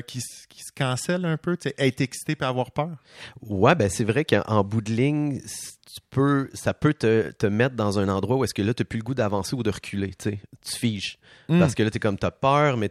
qui, se cancelle un peu, être excité puis avoir peur? Ouais, ben c'est vrai qu'en bout de ligne, tu peux, ça peut te, mettre dans un endroit où est-ce que là, tu n'as plus le goût d'avancer ou de reculer. Tu figes. Hmm. Parce que là, tu es comme, tu as peur, mais